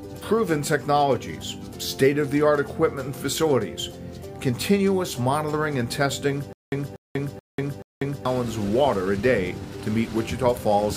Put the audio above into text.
proven technologies, state of the art equipment and facilities, continuous monitoring and testing, gallons of water a day to meet Wichita Falls'